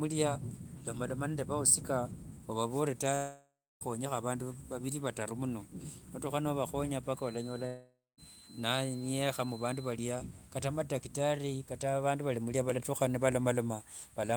Lomaloma nende vakhusika ovavore tawe khonyekho avandu vaviri vataru muno. Notukha novakhonya walanyola niyekha muvandu valia. Kata madaktari, kata vandu valimulia valatukha nivalomaloma,